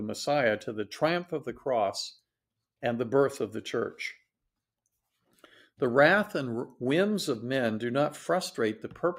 Messiah to the triumph of the cross and the birth of the church. The wrath and whims of men do not frustrate the purposes